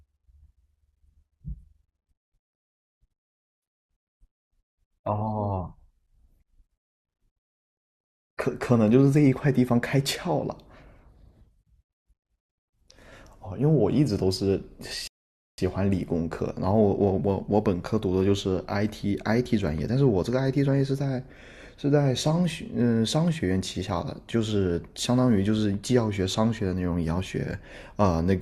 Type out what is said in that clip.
哦，可可能就是这一块地方开窍了。哦，因为我一直都是喜欢理工科，然后我我我我本科读的就是 IT IT 专业，但是我这个 IT 专业是在是在商学嗯商学院旗下的，就是相当于就是既要学商学的内容，也要学呃那